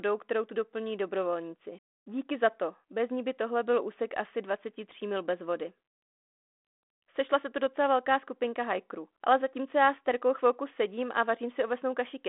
vodou, kterou tu doplní dobrovolníci. Díky za to, bez ní by tohle byl úsek asi 23 mil bez vody. Sešla se tu docela velká skupinka hajkrů, ale zatímco já s Terkou chvilku sedím a vařím si ovesnou kaši ke